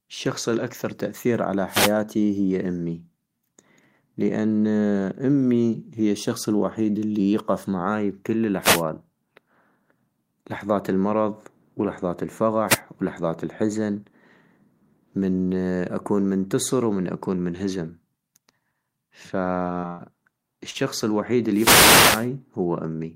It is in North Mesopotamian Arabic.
الشخص الاكثغ تأثير على حياتي هي امي - لان امي هي الشخص الوحيد الي يقف معاي بكل الأحوال ، لحظات المرض لحظات الفرح ولحظات الحزن ، من اكون منتصر ومن اكون منهزم - فالشخص الوحيد الي يبقى معاي هو امي